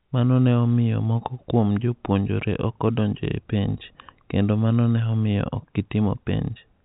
Mano ne omiyo moko kuom jopuonjre ok odonjo e penj, kendo mano ne omiyo ok gitimo penj.